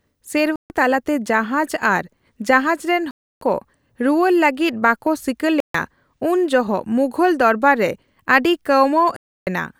ᱥᱮᱨᱣᱟ ᱛᱟᱞᱟᱛᱮ ᱡᱟᱦᱟᱡᱽ ᱟᱨ ᱡᱟᱦᱟᱡᱽ ᱨᱮᱱ ᱠᱚ ᱨᱩᱣᱟᱹᱲ ᱞᱟᱹᱜᱤᱫ ᱵᱟᱠᱚ ᱥᱤᱠᱟᱹᱨ ᱞᱮᱱᱟ, ᱩᱱ ᱡᱚᱦᱚᱜ ᱢᱩᱜᱷᱚᱞ ᱫᱚᱨᱵᱟᱨᱨᱮ ᱟᱹᱰᱤ ᱠᱟᱹᱣᱢᱟᱹᱣ ᱮᱱᱟ ᱾